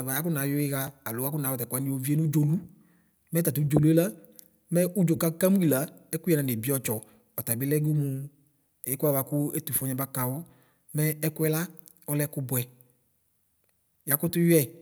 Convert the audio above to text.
akɔnayɔ ɩɣa alo akɔnayɔ tatɛkʋ wani yovie nʋdʒʋlʋ mɛ tatʋ ʋdʒolʋe la mɛ ʋdʒo kakamʋi la ɛkʋyɛ nanebi ɔtsɔ ɔtabilɛ go mʋ ɛkʋwa bʋakʋ Ɛtʋfʋewa abakawʋ mɛ ɛkʋɛ la ɔla ɛkʋɛ la ɔla ɛkʋ bʋɛ yakʋtʋ yɔɛ